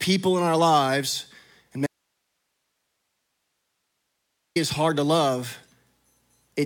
people in our lives, and man, is hard to love,